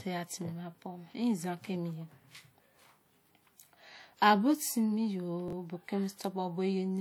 o keme tubor be eye